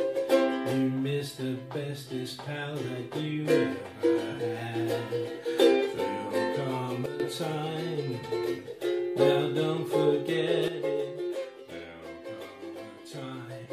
is the bestest pal that you ever had. There'll come a time, now don't forget it.